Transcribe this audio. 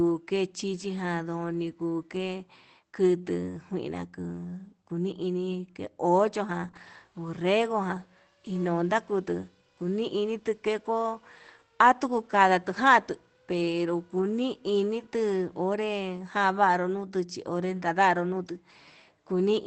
kuke chichi, jandoni kuke kutu njuina kuu kuni ini ocho ján borrego jan inon ndakutu kuni ini tuu keko atuu kadatu njatuu, pero kuni initu onre javaru nutu chí onre tadaru nutuu kuni